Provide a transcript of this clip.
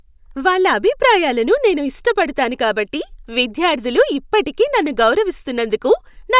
వాళ్ళ అభిప్రాయాలను నేను ఇష్టపడతాను కాబట్టి విద్యార్థులు ఇప్పటికీ నన్ను గౌరవిస్తున్నందుకు